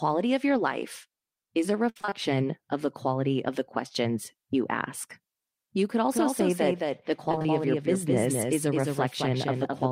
quality of your life is a reflection of the quality of the questions you ask. You could also say that the quality of your business is a reflection of the quality of